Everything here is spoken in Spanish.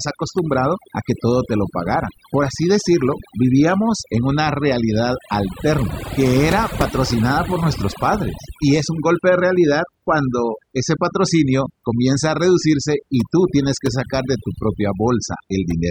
acostumbrado a que todo te lo pagaran. Por así decirlo, vivíamos en una realidad alterna que era patrocinada por nuestros padres. Y es un golpe de realidad cuando ese patrocinio comienza a reducirse y tú tienes que sacar de tu propia bolsa el dinero.